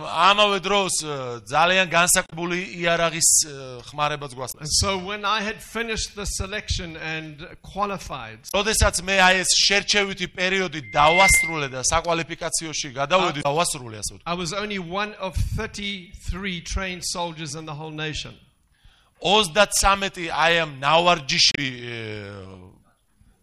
ამავე დროს э, ძალიან განსაკუთრებული იარაღის э, ხმარებაც გვასწავლეს. So when I had finished the selection and qualified. როდესაც მე აი ეს შერჩევითი პერიოდი დავასრულე და საკვალიფიკაციოში გადავედი დავასრულე ასე ვთქვი. I was only one of 33 trained soldiers in the whole nation. 33 აი ამ ნავარჯიშები э,